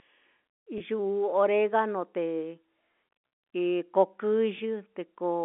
iyu'u oregano, te ko kɨyɨ, te ko